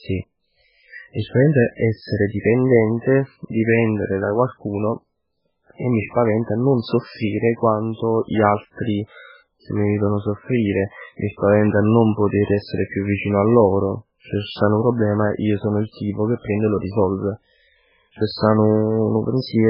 sè. Mi spaventa essere dipendente, dipendere da qualcuno e mi spaventa non soffrire quanto gli altri che mi vedono soffrire. Mi spaventa non poter essere più vicino a loro. Ceh c' sta nu problema, io sono il tipo che prende e lo risolve. C' sta nu pensier,